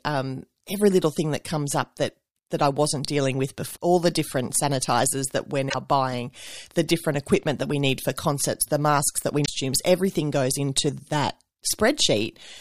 um, every little thing that comes up that that I wasn't dealing with before. all the different sanitizers that we're now buying, the different equipment that we need for concerts, the masks that we costumes, everything goes into that spreadsheet.